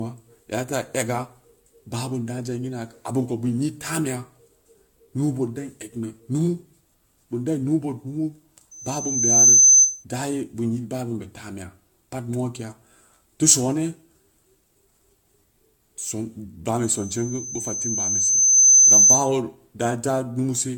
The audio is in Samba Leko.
yara ta ega, baa bin da zangina abinko bin yi danbeya tamiya bood dan egnbe numu, bin dan nuu- bood numu baa bin ɓeya reu daaye bin i baa bin be tamiya, pad mokeya, teu sooni, son ban be sensing bu fottin bombese, gam baa oo daa za limu se,